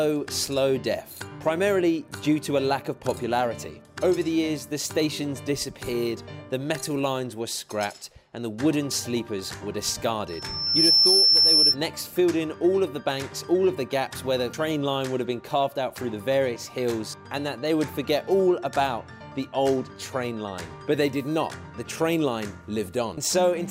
slow death primarily due to a lack of popularity. Over the years, the stations disappeared, the metal lines were scrapped, and the wooden sleepers were discarded. You'd have thought that they would have next filled in all of the banks, all of the gaps where the train line would have been carved out through the various hills, and that they would forget all about the old train line. But they did not. The train line lived on. So in